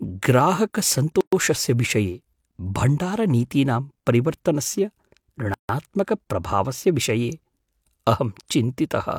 ग्राहकसन्तोषस्य विषये भण्डारनीतीनां परिवर्तनस्य ऋणात्मकप्रभावस्य विषये अहं चिन्तितः